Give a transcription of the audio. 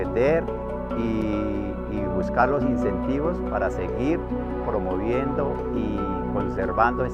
defender y, buscar los incentivos para seguir promoviendo y conservando